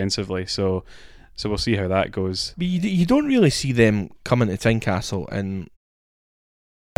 defensively. So so we'll see how that goes. But you, you don't really see them coming to Tynecastle and